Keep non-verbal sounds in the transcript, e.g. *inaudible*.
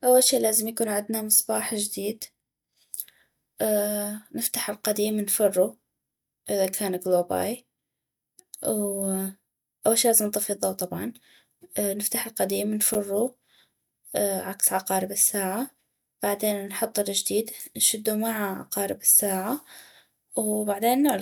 اول شي لازم يكون عدنا مصباح جديد نفتح القديم نفرو اذا كان گلوباي واول شي لازم نطفي الضو طبعاً *hesitation* نفتح القديم نفرو *hesitation* عكس عقارب الساعة بعدين نحط الجديد نشدو مع عقارب الساعة وبعدين